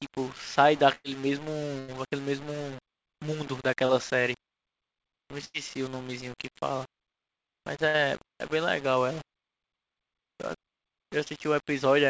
tipo, sai daquele mesmo, daquele mesmo mundo daquela série. Eu me esqueci o nomezinho que fala, mas é, é bem legal ela. Eu assisti o episódio